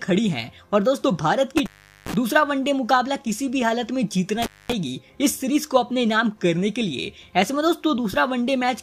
खड़ी हैं और दोस्तों भारत की दूसरा वनडे मुकाबला किसी भी हालत में जीतना चाहेगी इस सीरीज को अपने नाम करने के लिए ऐसे में दोस्तों दूसरा वनडे मैच